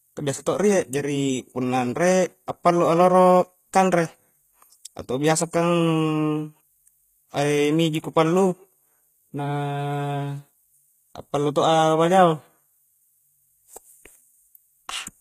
biasa to riek jari punna anrek akpallu a rolo kanre, atau biasa kang mi ji ku pallu akpallu to'a bajao